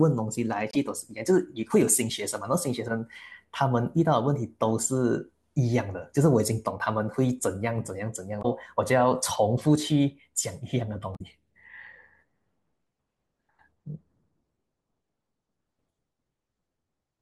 问东西来去都是一样，就是也会有新学生嘛，那新学生他们遇到的问题都是一样的，就是我已经懂他们会怎样怎样怎样，后我就要重复去讲一样的东